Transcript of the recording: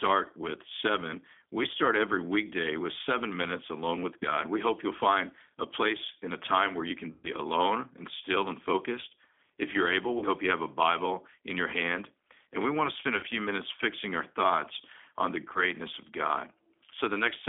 Start with Seven. We start every weekday with seven minutes alone with God. We hope you'll find a place in a time where you can alone and still and focused. If you're able, we hope you have a Bible in your hand. And we want to spend few minutes fixing our thoughts on the greatness of God. So, the next